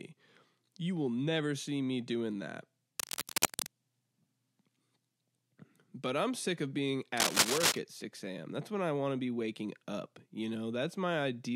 You will never see me doing that. But I'm sick of being at work at 6 a.m. That's when I want to be waking up. You know, that's my ideal